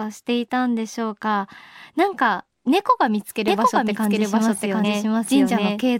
かしていたんでしょうかなんか猫が見つける場所って感じしますよね神社の境